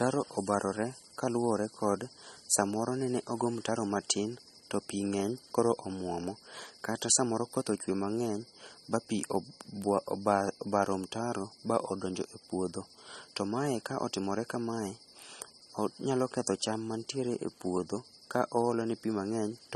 mtaro obarore kaluore kod samoro nene ogo mtaro matin to pii ngeny koro omuomo kata samoro koth ochwe mangeny ma pii obaro mtaro ma odonjo e puodho .To mae ka otimore kamae onyalo ketho cham matie e puodho ka oolo ne pii mangeny